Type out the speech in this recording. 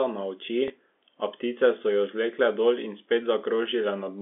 na oči, a ptice so jo zvlekle dol in spet zakrožile nad